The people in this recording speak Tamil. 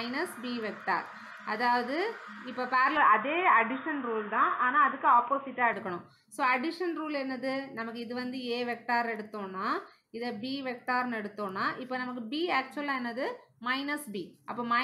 மைனஸ் பி வெக்டார் அதாவது இப்போ பேரல அதே அடிஷன் ரூல் தான் ஆனால் அதுக்கு ஆப்போசிட்டாக எடுக்கணும் ஸோ அடிஷன் ரூல் என்னது நமக்கு இது வந்து ஏ வெக்டார் எடுத்தோன்னா இதை பி வெக்டார்னு எடுத்தோன்னா இப்போ நமக்கு பி ஆக்சுவலாக என்னது மைனஸ் பி அப்போ